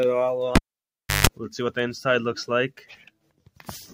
it all off. Let's see what the inside looks like.